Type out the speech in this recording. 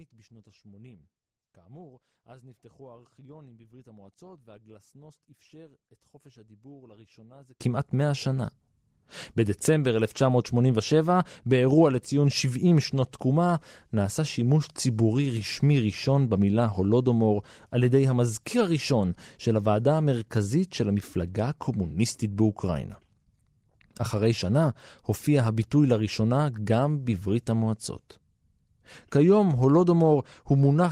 בשנות ה-80. כאמור, אז נפתחו הארכיונים בברית המועצות והגלסנוסט אפשר את חופש הדיבור לראשונה זה כמעט 100 שנה. בדצמבר 1987, באירוע לציון 70 שנות תקומה, נעשה שימוש ציבורי רשמי ראשון במילה הולודומור על ידי המזכיר הראשון של הוועדה המרכזית של המפלגה הקומוניסטית באוקראינה. אחרי שנה הופיע הביטוי לראשונה גם בברית המועצות. כיום הולודומור הוא מונח